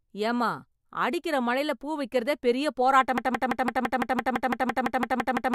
ஏம்மா அடிக்கிற மழைல பூ விக்கிறதே பெரிய போராட்டமா